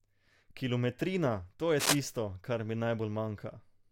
Kilometrina, to je tisto, kar mi najbolj manjka.